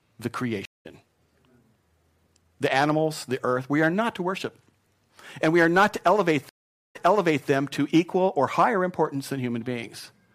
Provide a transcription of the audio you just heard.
the creation the animals, the earth. We are not to worship. And we are not to elevate them to equal or higher importance than human beings.